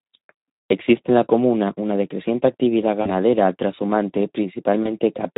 Existe en la comuna una decreciente actividad ganadera trashumante principalmente